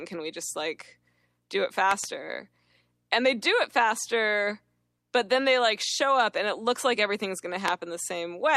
Can we just like do it faster? And they do it faster, but then they like show up and it looks like everything's going to happen the same